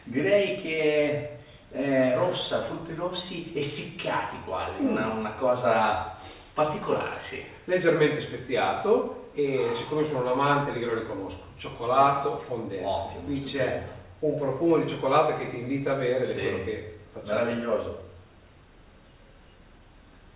Direi che è eh, rossa, frutti rossi essiccati quasi, mm. una, una, cosa particolare, sì. Leggermente speziato e siccome sono un amante lì lo riconosco, cioccolato sì. fondente, Ottimo, qui c'è un profumo di cioccolato che ti invita a bere sì. quello che facciamo. Meraviglioso.